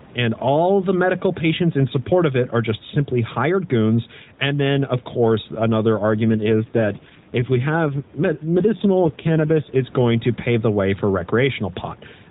and all the medical patients in support of it are just simply hired goons. And then, of course, another argument is that if we have medicinal cannabis, it's going to pave the way for recreational pot.